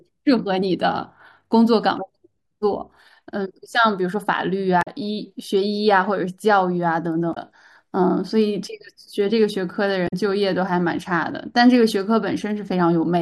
适合你的工作岗位做。嗯，像比如说法律啊、医学医啊，或者是教育啊等等的。嗯，所以这个学这个学科的人就业都还蛮差的，但这个学科本身是非常有魅